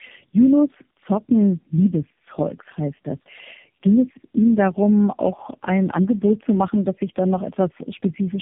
Yunus Zocken Liebeszeugs heißt das. Ging es Ihnen darum, auch ein Angebot zu machen, das sich dann noch etwas spezifischer